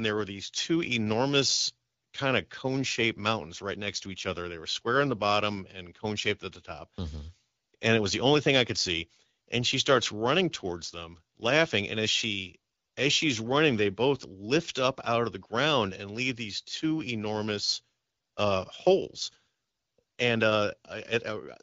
there were these two enormous kind of cone shaped mountains right next to each other. They were square in the bottom and cone shaped at the top. Mm-hmm. And it was the only thing I could see. And she starts running towards them, laughing. And as she as she's running, they both lift up out of the ground and leave these two enormous uh, holes and uh,